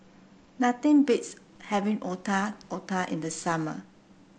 nothing beats having Otak Otak in the summer